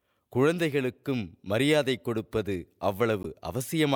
குழந்தைகளுக்கும் மரியாதை கொடுப்பது அவ்வளவு